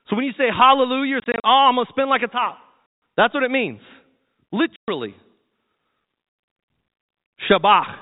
So when you say hallelujah, you're saying, oh, ah, I'm gonna spin like a top. That's what it means, literally. Shabach,